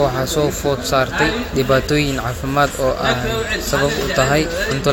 waxaa soo food saartay dhibaatooyin caafimaad oo ay sabab u tahay cunto